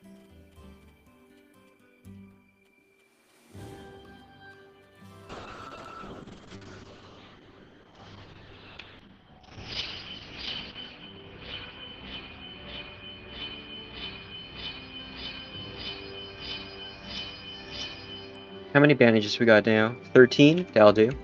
How many bandages we got now? 13? That'll do.